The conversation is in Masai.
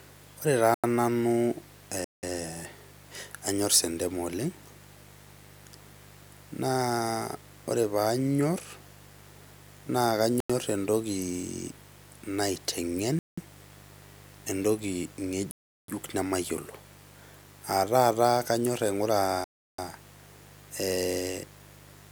Ore taa nanu anyor sentema oleng, naa ore paanyor naa kanyor entoki naitengen, entoki ngejuk nemayiolo. Aa taata kanyor aingura